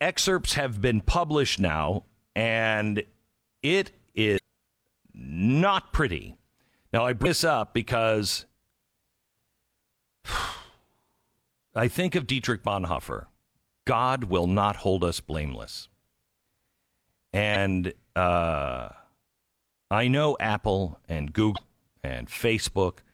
excerpts have been published now, and it is not pretty. Now I bring this up because I think of Dietrich Bonhoeffer. God will not hold us blameless, and. Uh, I know Apple and Google and Facebook.